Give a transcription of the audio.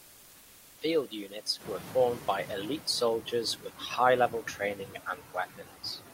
Field units were formed by elite soldiers with high-level training and weapons.